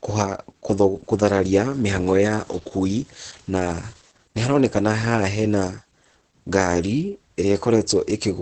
kũthararia mĩhango ya ũkui na nĩharonekana haha hena ngari ĩrĩa ĩkoretwo ĩkĩgũa